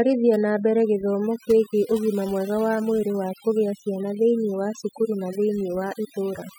Gũtwarithia na mbere gĩthomo kĩgiĩ ũgima mwega wa mwĩrĩ wa kugĩa ciana thĩinĩ wa cukuru na thĩinĩ wa itũũra.